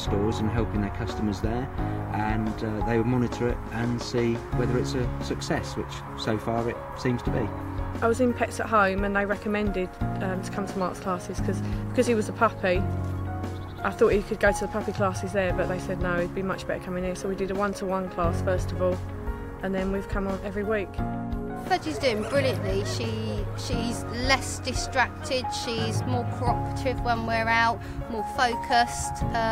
stores and helping their customers there and uh, they would monitor it and see whether it's a success which so far it seems to be. I was in Pets at Home and they recommended um, to come to Mark's classes because because he was a puppy I thought he could go to the puppy classes there, but they said no, he'd be much better coming here. So we did a one to one class first of all and then we've come on every week. Veggie's doing brilliantly. She she's less distracted. She's more cooperative when we're out, more focused.